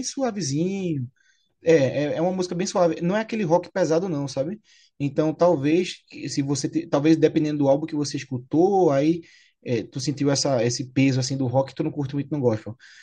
suavezinho. É, é, é uma música bem suave. Não é aquele rock pesado, não, sabe? Então, talvez, que- se você, te- talvez dependendo do álbum que você escutou, aí é, tu sentiu essa, esse peso assim do rock, tu não curte muito, não gosta.